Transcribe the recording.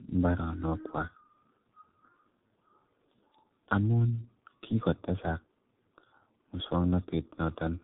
imbaronokuak. Amuun kikotesak mukswanotet noton